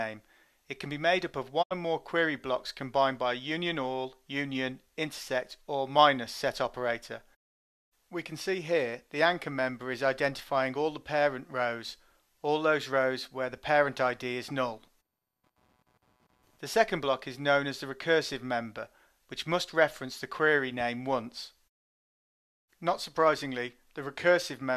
name. It can be made up of one or more query blocks combined by a union all, union, intersect or minus set operator. We can see here the anchor member is identifying all the parent rows, all those rows where the parent ID is null. The second block is known as the recursive member which must reference the query name once. Not surprisingly, the recursive